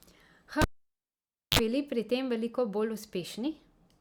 Hm, bili pri tem veliko bolj uspešni!